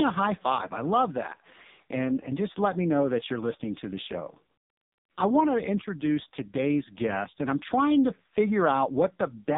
a high five. I love that. And, and just let me know that you're listening to the show. I want to introduce today's guest, and I'm trying to figure out what the best